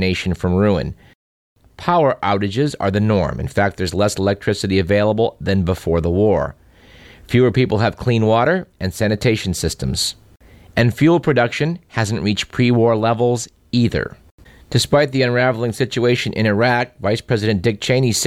nation from ruin. Power outages are the norm. In fact, there's less electricity available than before the war. Fewer people have clean water and sanitation systems. And fuel production hasn't reached pre war levels either. Despite the unraveling situation in Iraq, Vice President Dick Cheney said